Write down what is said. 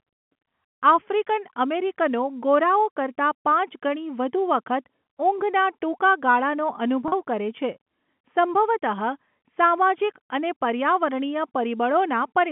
African અમેરિકનો ગોરાઓ કરતાં પાંચ ગણી વધુ વખત ઊંઘના ટૂંકા ગાળાનો અનુભવ કરે છે, સંભવતઃ સામાજિક અને પર્યાવરણીય પરિબળોના